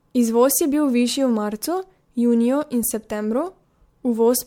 Izvoz je bil višji v marcu, juniju in septembru, uvoz